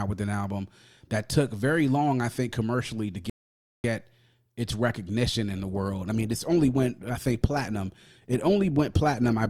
out with an album that took very long, I think, commercially to get its recognition in the world. I mean, this only went, I think, platinum. It only went platinum, I believe,